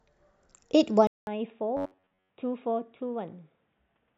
eight one nine four two four two one